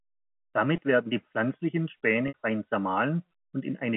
Damit werden die pflanzlichen Späne fein zermahlen und in eine